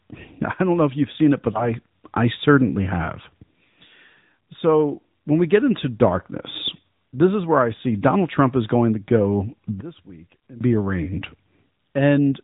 I don't know if you've seen it, but I I certainly have. So when we get into darkness, this is where I see Donald Trump is going to go this week and be arraigned. And